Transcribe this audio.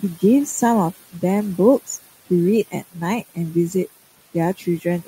gives some of them books to read at night and visit their children